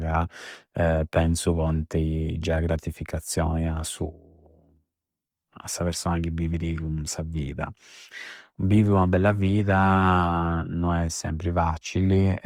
ca penzu pointi giai gratificazioni a su, a sa persona chi bividi sa vida. Bivi ua bella vida no è sempri facili